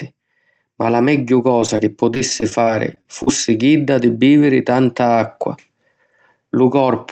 ma la megghiu cosa chi putissi fari fussi chidda di bìviri tanta acqua. Lu corpu